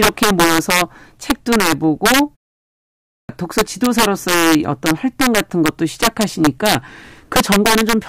이렇게 모여서 책도 내보고 독서 지도사로서의 어떤 활동 같은 것도 시작하시니까 그 전과는 좀